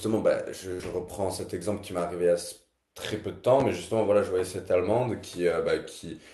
justement bah, je, je reprends cet exemple qui m'est arrivé il y a s- très peu de temps mais justement voilà je voyais cette Allemande qui, euh, bah, qui